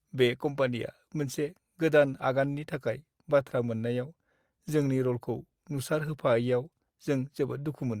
बे कम्पानिया मोनसे गोदान आगाननि थाखाय बान्था मोन्नायाव जोंनि र'लखौ नुसारहोफायैयाव जों जोबोद दुखु